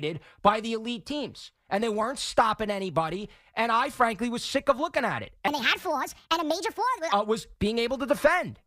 by the elite teams and they weren't stopping anybody. And I, frankly, was sick of looking at it. And they had flaws, and a major flaw uh, was being able to defend.